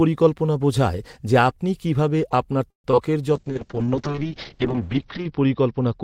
পরিকল্পনা বোঝায় যে, আপনি কী ভাবে আপনার ত্বকের যত্নের পণ্য তৈরি এবং বিক্রির পরিকল্পনা